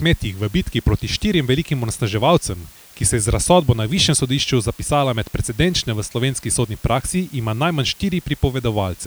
kmetih v bitki proti štirim velikim onesnaževalcem, ki se je z razsodbo na višjem sodišču zapisala med precedenčne v slovenski sodni praksi, ima najmanj štiri pripovedovalce.